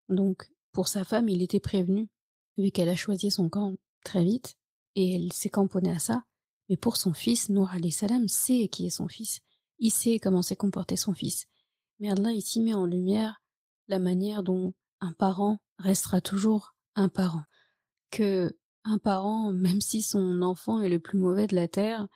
Donc pour sa femme, il était prévenu, vu qu'elle a choisi son camp très vite, et elle s'est camponnée à ça. Mais pour son fils, Nour alayhi salam sait qui est son fils. Il sait comment s'est comporté son fils. Mais Allah s'y met en lumière la manière dont un parent restera toujours un parent. Que un parent, même si son enfant est le plus mauvais de la terre,